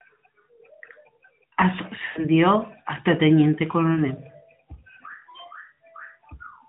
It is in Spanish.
Ascendió hasta Teniente Coronel.